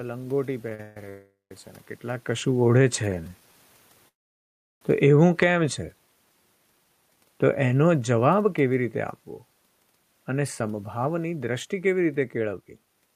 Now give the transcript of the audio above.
લંગોટી પહેરે છે ને કેટલાક કશું ઓઢે છે ને તો એવું કેમ છે તો એનો જવાબ કેવી રીતે આપવો અને સમભાવની દ્રષ્ટિ કેવી રીતે કેળવવી